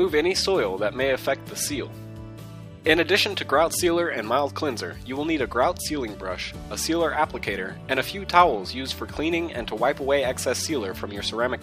any soil that may affect the seal. In addition to grout sealer and mild cleanser, you will need a grout sealing brush, a sealer applicator, and a few towels used for cleaning and to wipe away excess sealer from your ceramic